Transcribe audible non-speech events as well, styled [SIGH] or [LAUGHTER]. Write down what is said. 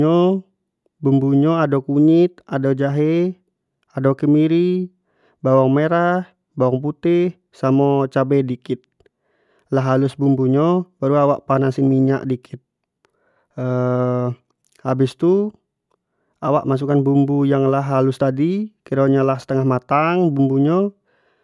nyo, bumbunyo ado kunyit, ado jahe, ado kemiri, bawang merah, bawang putih, samo cabe dikit, lah halus bumbu nyo baru awak panasin minyak dikit [HESITATION] habis tu awak masuk kan bumbu yang lah halus tadi, kiro nyo lah setengah atang bumbu nyo